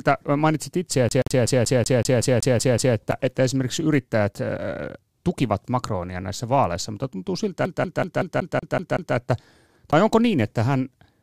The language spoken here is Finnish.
siltä, mainitsit itse, että, että esimerkiksi yrittäjät tukivat Macronia näissä vaaleissa, mutta tuntuu siltä, että, tai onko niin, että hän